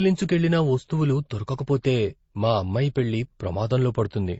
దొంగిలించుకెళ్ళిన వస్తువులు దొరకక పోతే, మా అమ్మాయి పెళ్లి ప్రమాదంలో పడుతుంది.